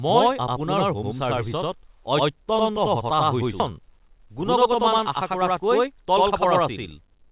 মই আপোনাৰ হোম ছাৰ্ভিছত অত্যন্ত হতাশ হৈছো গুণগত মান আশা কৰাতকৈ তলখাপৰ আছিল।